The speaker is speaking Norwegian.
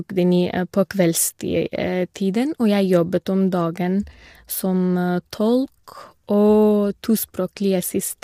tok den i på kveldstid tiden og jeg jobbet om dagen, som tolk og tospråklig assistent.